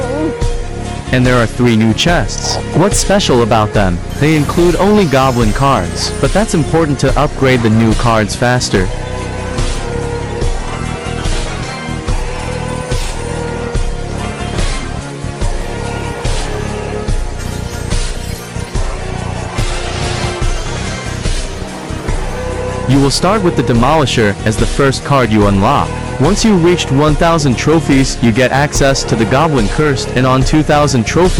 and there are three new chests. What's special about them? They include only goblin cards, but that's important to upgrade the new cards faster. You will start with the Demolisher as the first card you unlock. Once you reached 1000 trophies, you get access to the Goblin Curse, and on 2000 trophies,